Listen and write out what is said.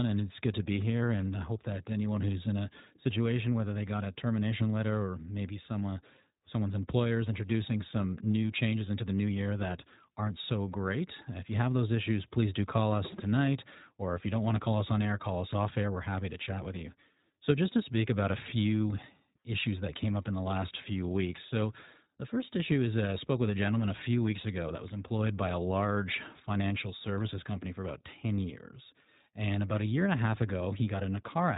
and it's good to be here. And I hope that anyone who's in a situation, whether they got a termination letter or maybe someone, uh, someone's employer is introducing some new changes into the new year that aren't so great. If you have those issues, please do call us tonight, or if you don't want to call us on air, call us off air. We're happy to chat with you. So, just to speak about a few issues that came up in the last few weeks. So, the first issue is uh, I spoke with a gentleman a few weeks ago that was employed by a large financial services company for about 10 years. And about a year and a half ago, he got in a car